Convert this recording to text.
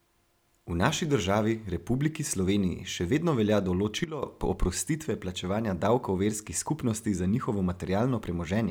V naši državi, Republiki Sloveniji, še vedno velja določilo oprostitve plačevanja davkov verskih skupnosti za njihovo materialno premoženje!